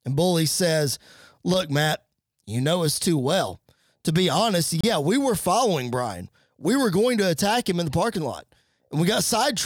And Bully says, Look, Matt, you know us too well. To be honest, yeah, we were following Brian. We were going to attack him in the parking lot, and we got sidetracked.